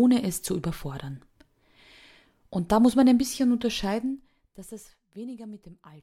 ohne es zu überfordern? Und da muss man ein bisschen unterscheiden, dass das weniger mit dem Alter